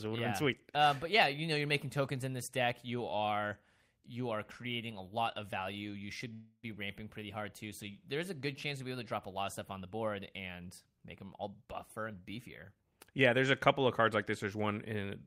It would have yeah. been sweet. Uh, but yeah, you know, you're making tokens in this deck. You are you are creating a lot of value. You should be ramping pretty hard too. So there's a good chance to be able to drop a lot of stuff on the board and make them all buffer and beefier. Yeah, there's a couple of cards like this. There's one in